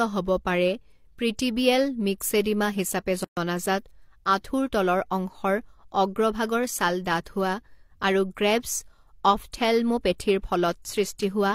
হ'ব পাৰে pretibial myxoedema হিচাপে জনাজাত আঁঠুৰ তলৰ অংশৰ অগ্ৰভাগৰ ছাল ডাঠ হোৱা, আৰু গ্ৰেভ্ছ অফ্থেল্মোপেথীৰ ফলত সৃষ্টি হোৱা